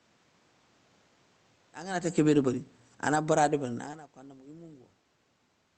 anganati kébé débéri, ana bara débérini angana ko an mougou i mougouwa,